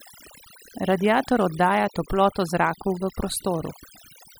Radiator oddaja toploto zraku v prostoru.